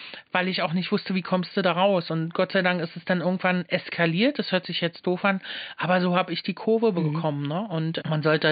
weil ich auch nicht wusste, wie kommst du da raus. Und Gott sei Dank ist es dann irgendwann eskaliert. Das hört sich jetzt doof an. Aber so habe ich die Kurve mhm. bekommen. Ne? Und man sollte